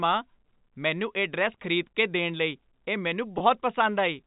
ਮਾਂ! ਮੈਨੂੰ ਇਹ ਡਰੈੱਸ ਖ਼ਰੀਦ ਕੇ ਦੇਣ ਲਈ, ਇਹ ਮੈਨੂੰ ਬਹੁਤ ਪਸੰਦ ਆਈ